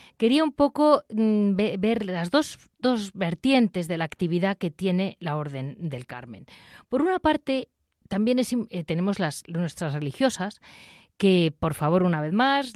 quería un poco mm, ver las dos, vertientes de la actividad que tiene la Orden del Carmen. Por una parte, también eh, tenemos las, nuestras religiosas, que por favor una vez más